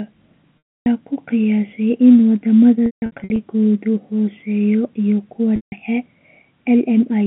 ayaa ku qiyaasay in wadamada dakhligoodu hooseeyo iyo kuwa dhexe (LMICs)